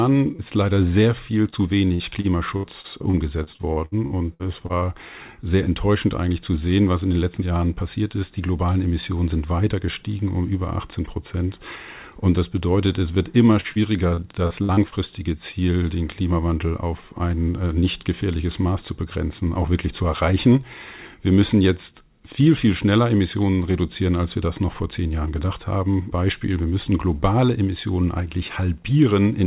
Jahren ist leider sehr viel zu wenig Klimaschutz umgesetzt worden. Und es war sehr enttäuschend eigentlich zu sehen, was in den letzten Jahren passiert ist. Die globalen Emissionen sind weiter gestiegen um über 18 Prozent. Und das bedeutet, es wird immer schwieriger, das langfristige Ziel, den Klimawandel auf ein äh, nicht gefährliches Maß zu begrenzen, auch wirklich zu erreichen. Wir müssen jetzt viel, viel schneller Emissionen reduzieren, als wir das noch vor zehn Jahren gedacht haben. Beispiel, wir müssen globale Emissionen eigentlich halbieren in